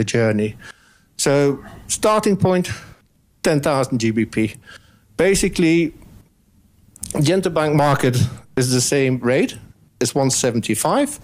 journey. So starting point, 10,000 GBP. Basically, the interbank market is the same rate. It's 175.